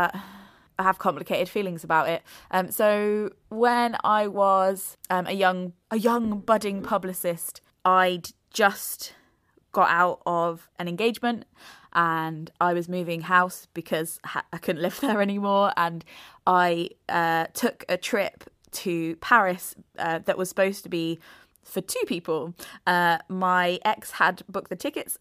I have complicated feelings about it. Um, so when I was um, a young a young budding publicist, I'd just got out of an engagement and I was moving house because I couldn't live there anymore. And I uh, took a trip to Paris uh, that was supposed to be for two people. Uh, my ex had booked the tickets